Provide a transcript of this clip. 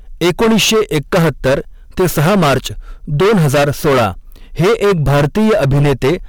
एकोणीसशे एक्काहत्तर ते सहा मार्च दोन हजार सोळा हे एक भारतीय अभिनेते